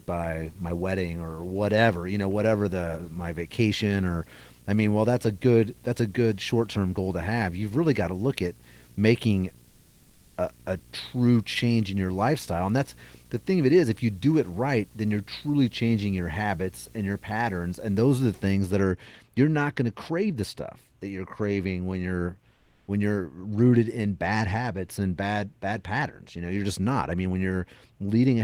by my wedding or whatever you know whatever the my vacation or i mean well that's a good that's a good short-term goal to have you've really got to look at making a, a, true change in your lifestyle. And that's the thing of it is, if you do it right, then you're truly changing your habits and your patterns. And those are the things that are you're not going to crave the stuff that you're craving when you're when you're rooted in bad habits and bad bad patterns. You know, you're just not. I mean, when you're leading a